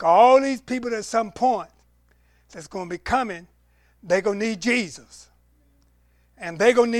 All these people at some point that's going to be coming, they're going to need Jesus. And they're going to